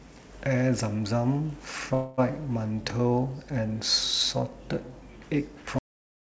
Air Zam Zam Fried mantou and Salted Egg Prawns